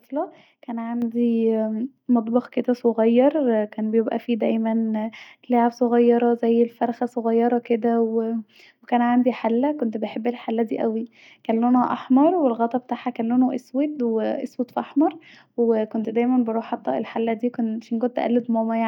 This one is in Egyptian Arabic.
طفله كان عندي مطبخ كدا صغير كان بيبقي فيه دايما لعب صغيره زي الفرخة صغيره كدا وكان عندي حله كنت بحب الحله دي اوي كان لونها احمر والغطي بتاعها كان لونه اسود و اسود في احمر وكنت دايما بروح حاطة الحله دي عشان كنت اقلد ماما